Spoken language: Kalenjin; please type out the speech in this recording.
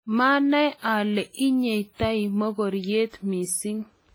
maanai ale ii inyete mokoriot mising'